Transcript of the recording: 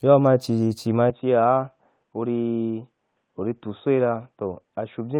yoa uma chi chi chi ma chia uri uri tuu soi ra to afyu byim byia